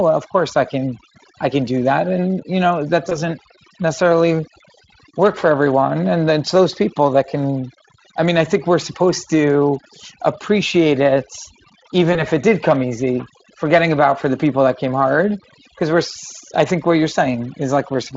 well, of course I can, I can do that. And, you know, that doesn't necessarily work for everyone. And then it's those people that can, I mean, I think we're supposed to appreciate it, even if it did come easy, forgetting about for the people that came hard. Cause we're, I think what you're saying is like, we're